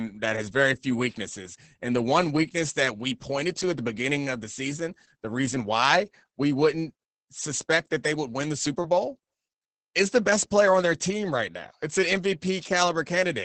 that has very few weaknesses. And the one weakness that we pointed to at the beginning of the season, the reason why we wouldn't suspect that they would win the Super Bowl, is the best player on their team right now. It's an MVP caliber candidate.